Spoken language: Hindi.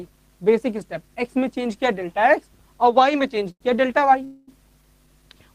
बेसिक स्टेप x में चेंज किया डेल्टा x और y में चेंज किया डेल्टा वाई